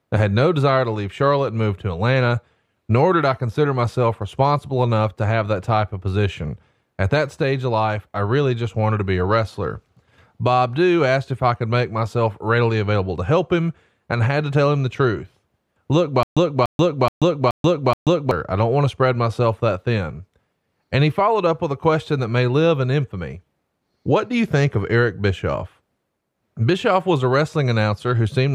I had no desire to leave Charlotte and move to Atlanta, nor did I consider myself responsible enough to have that type of position. At that stage of life, I really just wanted to be a wrestler. Bob Dhue asked if I could make myself readily available to help him, and I had to tell him the truth. Look, Bob, wrestler. I don't want to spread myself that thin. And he followed up with a question that may live in infamy What do you think of Eric Bischoff? Bischoff was a wrestling announcer who seemed